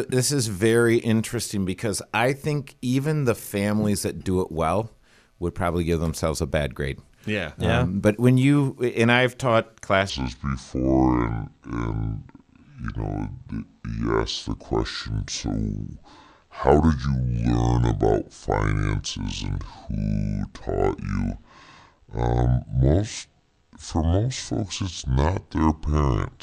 this is very interesting because I think even the families that do it well would probably give themselves a bad grade. Yeah, um, yeah. but when you and I've taught classes before, and and you know, the, you ask the question. So, how did you learn about finances, and who taught you? Um, most for most folks, it's not their parents.